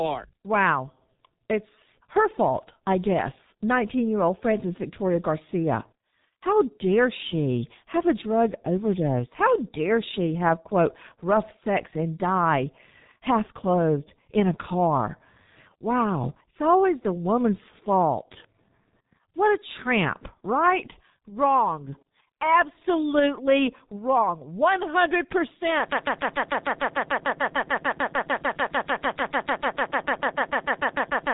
car. Wow it's her fault, I guess. 19 year old Frances Victoria Garcia. How dare she have a drug overdose? How dare she have, quote, rough sex and die half clothed in a car? Wow, it's always the woman's fault. What a tramp, right? Wrong. Absolutely wrong. 100%